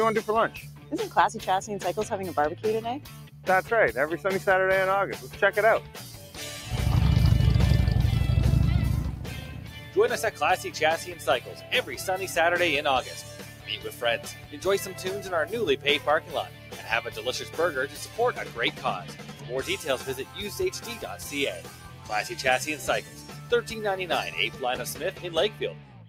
want to do for lunch? Isn't Classy Chassis and Cycles having a barbecue today? That's right, every sunny Saturday in August. Let's check it out. Join us at Classy Chassis and Cycles every sunny Saturday in August. Meet with friends, enjoy some tunes in our newly paved parking lot, and have a delicious burger to support a great cause. For more details, visit usedhd.ca. Classy Chassis and Cycles, 1399 8th Line of Smith in Lakefield,